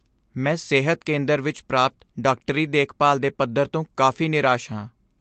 ਮੈਂ ਸਿਹਤ ਕੇਂਦਰ ਵਿੱਚ ਪ੍ਰਾਪਤ ਡਾਕਟਰੀ ਦੇਖਭਾਲ ਦੇ ਪੱਧਰ ਤੋਂ ਕਾਫ਼ੀ ਨਿਰਾਸ਼ ਹਾਂ।